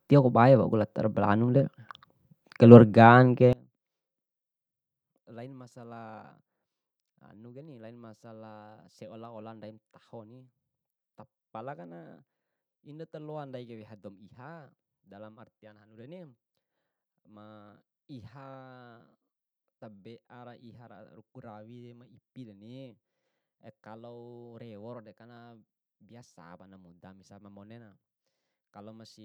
Tio kabae wauku latar anunde keluarganke, laina masala anukeni laina masala seola ola ndai dou matahoni. Palakana indo ta loa ndaike weha douma iha, dalam artin hanureni ma iha tabea raiha raruku rami ma ipireni kalo rewo dekana biasapa ana muda miasal mamonena, kalo ma siwe